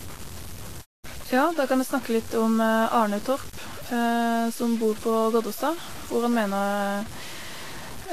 Ja, da kan jeg snakke litt om Arne Torp, som bor på Goderstad, hvor han mener